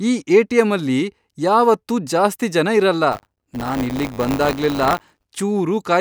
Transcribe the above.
ಈ ಎ.ಟಿ.ಎಂ.ಅಲ್ಲಿ ಯಾವತ್ತೂ ಜಾಸ್ತಿ ಜನ ಇರಲ್ಲ.. ನಾನ್ ಇಲ್ಲಿಗ್ ಬಂದಾಗ್ಲೆಲ್ಲ ಚೂರೂ